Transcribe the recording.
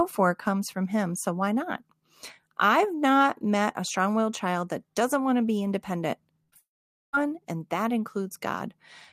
for comes from Him, so why not? I've not met a strong willed child that doesn't want to be independent everyone, and that includes God.